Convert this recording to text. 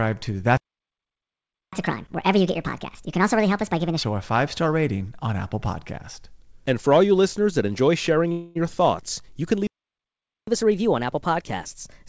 to That's a Crime wherever you get your podcast. You can also really help us by giving the show a five star rating on Apple Podcast. And for all you listeners that enjoy sharing your thoughts, you can leave us a review on Apple Podcasts, send us a